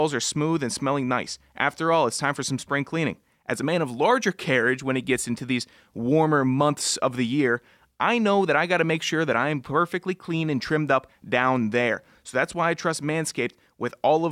are smooth and smelling nice. After all, it's time for some spring cleaning. As a man of larger carriage when it gets into these warmer months of the year, I know that I got to make sure that I am perfectly clean and trimmed up down there. So that's why I trust Manscaped with all of